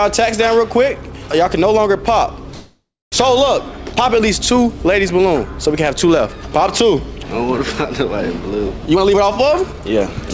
y'all tax down real quick. Y'all can no longer pop. So look, pop at least two ladies balloon, so we can have two left. Pop two. want to pop the light blue? You want to leave it all four of them? Yeah,